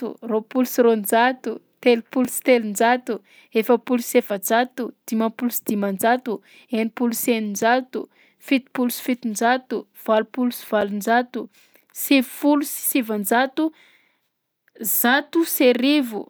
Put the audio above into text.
roapolo sy roanjato, telopolo sy telonjato, efapolo sy efajato, dimampolo sy dimanjato, enimpolo sy eninjato, fitopolo sy fitonjato, valopolo sy valonjato, sivifolo sy sivanjato, zato sy arivo,